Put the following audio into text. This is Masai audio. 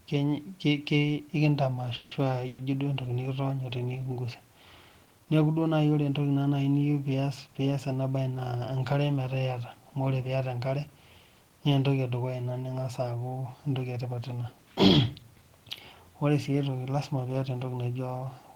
nikintame ashu ejio entoki nikitonyo neeku ore naaji entoki niyieu pee eyas ena mbae enkare metaa eyata amu ore pee eyata enkare naa entoki edukuya ena ningas aku entoki etipat ena ore sii aitoki naa lasima pee eyata